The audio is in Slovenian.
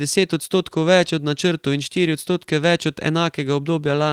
deset odstotkov več od načrtov in štiri odstotke več od enakega obdobja